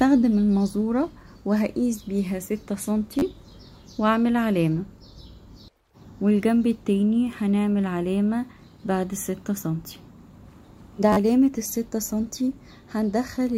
هستخدم المزورة وهقيس بيها ستة سنتي واعمل علامة والجنب التاني هنعمل علامة بعد ستة سنتي ده علامة الستة سنتي هندخل